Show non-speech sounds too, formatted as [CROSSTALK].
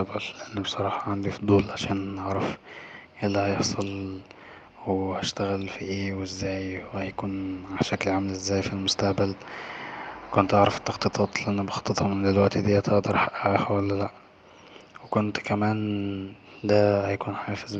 لأني بصراحة عندي فضول أعرف اي اللي هيحصل و [HESITATION] هشتغل في اي وازاي وهيكون شكلي عامل ازاي في المستقبل وكنت هعرف التخطيطات اللي انا بخططها من دلوقتي ديت هقدر أحققها ولا لا وكنت كمان دا هيكون حافز